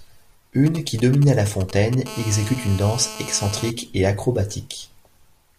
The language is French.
Une qui dominait la fontaine exécute une danse excentrique et acrobatique.